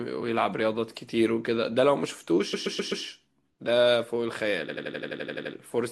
ويلعب رياضات كتير وكده ده لو ما شفتوش ده فوق الخيال فورست